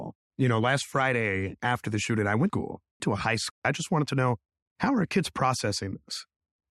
You know, last Friday after the shooting, I went to a high school. I just wanted to know how are kids processing this?